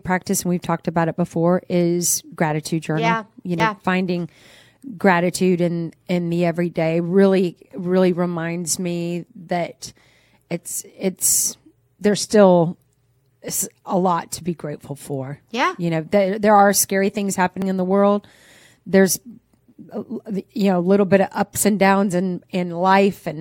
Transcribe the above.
practice, and we've talked about it before, is gratitude journal. Yeah, you know, yeah. finding gratitude in in the everyday really really reminds me that it's it's there's still a lot to be grateful for. Yeah. You know, th- there are scary things happening in the world. There's you know a little bit of ups and downs in in life and